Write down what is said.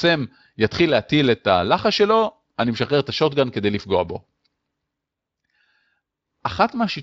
יתחיל להטיל את הלחש שלו, אני משחרר את השוטגן כדי לפגוע בו. אחת מהשיטות